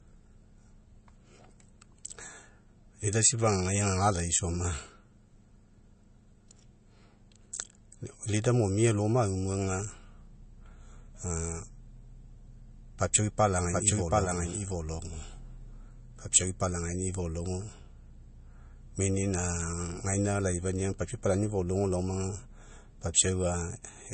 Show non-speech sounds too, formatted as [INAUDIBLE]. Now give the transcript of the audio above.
[UNINTELLIGIBLE] fagagai aga, ga laisa oma. [UNINTELLIGIBLE] momio loma aumuga, [HESITATION] papiau ipalagani'i fologo. Papiau ipalagani'i fologo, [UNINTELLIGIBLE] [HESITATION] gaina laifania, papiau ipalagaini'i fologo laoma ga, papiau [HESITATION]